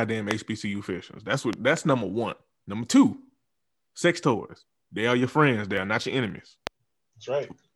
goddamn HBCU officials. That's what that's number one. Number two, sex toys. They are your friends, they are not your enemies. That's right.